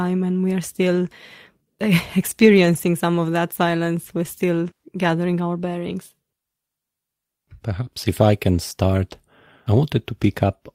time, and we are still experiencing some of that silence. We're still gathering our bearings. Perhaps if I can start, I wanted to pick up